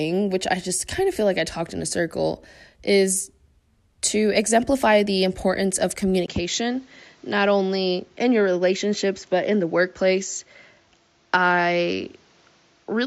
which I just kind of feel like I talked in a circle, is to exemplify the importance of communication, not only in your relationships, but in the workplace. I really